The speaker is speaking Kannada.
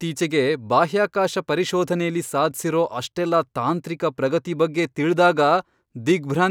ಇತ್ತೀಚೆಗೆ ಬಾಹ್ಯಾಕಾಶ ಪರಿಶೋಧನೆಲಿ ಸಾಧ್ಸಿರೋ ಅಷ್ಟೆಲ್ಲಾ ತಾಂತ್ರಿಕ ಪ್ರಗತಿ ಬಗ್ಗೆ ತಿಳ್ದಾಗ ದಿಗ್ಭ್ರಾಂತಿ